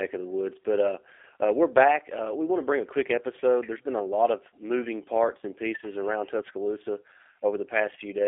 neck of the woods. But uh, uh, we're back. Uh, we want to bring a quick episode. There's been a lot of moving parts and pieces around Tuscaloosa over the past few